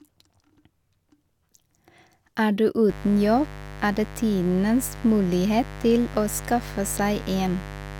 Er du uten jobb, er det tidenes mulighet til å skaffe seg en.